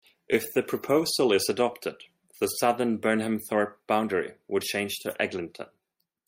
If the proposal is adopted, the southern Burnhamthorpe boundary would change to Eglinton.